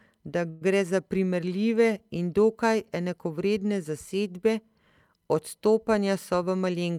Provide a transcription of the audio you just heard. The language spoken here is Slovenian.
da gre za primerljive in dokaj enakovredne zasedbe, odstopanja so v